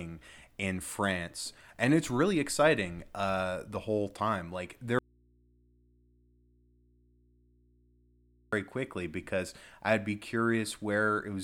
in France. And it's really exciting uh, the whole time. Like there very quickly because I'd be curious where it was